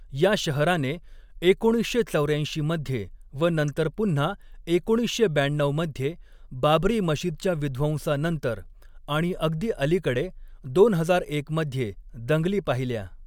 या शहराने एकोणीसशे चौऱ्याऐंशी मध्ये व नंतर पुन्हा एकोणीसशे ब्याण्णऊमध्ये बाबरी मशीदच्या विध्वंसानंतर आणि अगदी अलीकडे, दोन हजार एक मध्ये दंगली पाहिल्या.